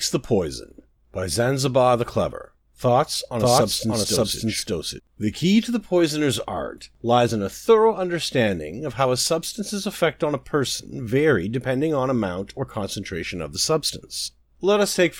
the Poison by Zanzibar the Clever. Thoughts on a Substance Dosage. The key to the poisoner's art lies in a thorough understanding of how a substance's effect on a person vary depending on amount or concentration of the substance. Let us take